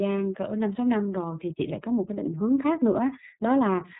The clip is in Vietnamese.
gian cỡ năm sáu năm rồi thì chị lại có một cái định hướng khác nữa đó là